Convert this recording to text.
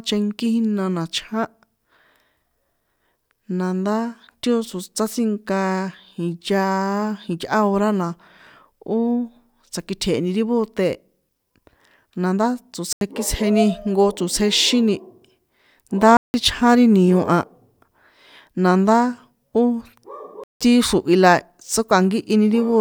ri chenkí jína na chján, nandá ti ó tsátsínka jiyaá iyꞌá hora na, ó tsakitje̱he̱ni ri bóte, nandá tsotsjeni jnko tsotsjexíni, ndá tsíchján ri nio a, na ndá ó ti xrohi la tsókakíhini ri